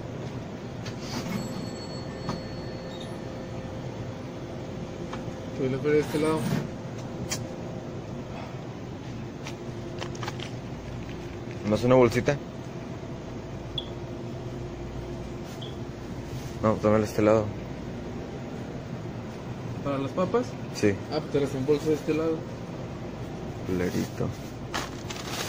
ver de este lado. ¿No es una bolsita? No, de este lado. ¿Para las papas? Sí. Ah, pues te las embolso de este lado. Lerito.